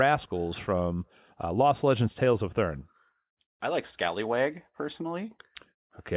rascals from uh, Lost Legends: Tales of Thurn? I like Scallywag personally.